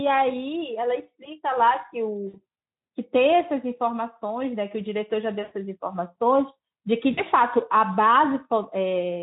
aí ela explica lá que o, que ter essas informações, né, que o diretor já deu essas informações, de que fato a base é,